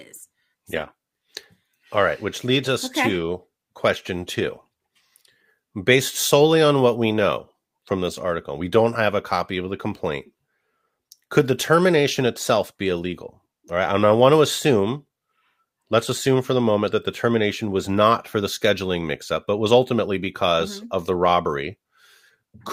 is. So. Yeah. All right. Which leads us okay. to question two based solely on what we know from this article, we don't have a copy of the complaint. Could the termination itself be illegal? All right, and I want to assume, let's assume for the moment that the termination was not for the scheduling mix up, but was ultimately because mm-hmm. of the robbery.